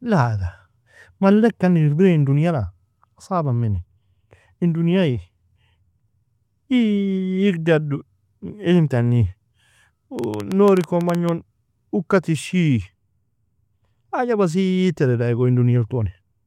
La la malka an irbiri in dunyala, saabameni, in dunyae digda du- ilim tanie. Nouri kon bagnun uka tichi haja baseit tereda igo in dunyalton.